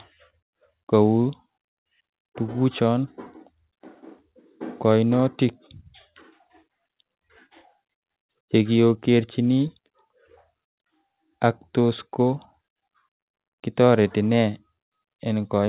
kou tuguchoton, koinutik chekiogerchin, ak tos ko kitoreti nee en